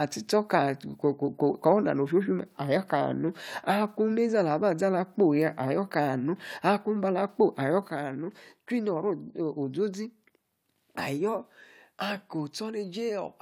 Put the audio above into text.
tsi ts or koor ko ko ko (umintelligible) kor na no' ofofi me, ko nu yoor kor nu. Imezi alor aba zi ala' kposi ya, aya kaa nu akung iba la akposi ayour Kaa nu. Fi no’ oro ozozi ayoor kaa aki ochoneijoor